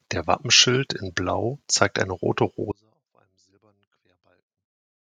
Der Wappenschild in Blau zeigt eine rote Rose